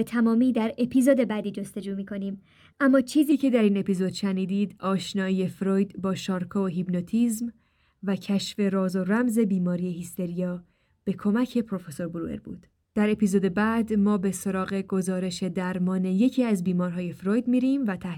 تمامی در اپیزود بعدی جستجو می کنیم. اما چیزی که در این اپیزود شنیدید آشنایی فروید با شارکا و هیپنوتیزم، و کشف راز و رمز بیماری هیستریا به کمک پروفسور بروئر بود. در اپیزود بعد ما به سراغ گزارش درمان یکی از بیمارهای فروید میریم و